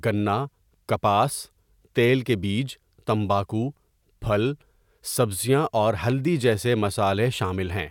گنا، کپاس، تیل کے بیج، تمباکو، پھل، سبزیاں اور ہلدی جیسے مصالحے شامل ہیں۔